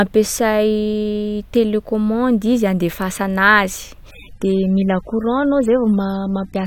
ampesay télécommande izy andefasa anazy. De mila courant aloha zay vao ma- mampiasa